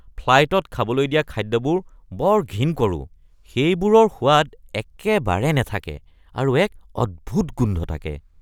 ফ্লাইটত খাবলৈ দিয়া খাদ্যবোৰ বৰ ঘিণ কৰোঁ। সেইবোৰৰ সোৱাদ একেবাৰে নাথাকে আৰু এক অদ্ভুত গোন্ধ থাকে।